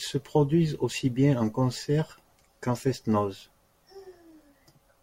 se produisent aussi bien en concert qu'en fest-noz.